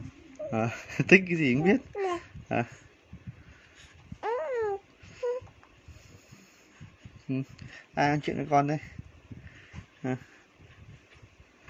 à, thích cái gì cũng biết à. ai ừ. à, ăn chuyện với con đây à.